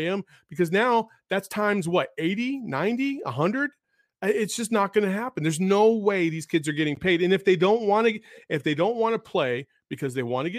him because now that's times what, 80, 90, 100? It's just not going to happen. There's no way these kids are getting paid. And if they don't want to if they don't want to play because they want to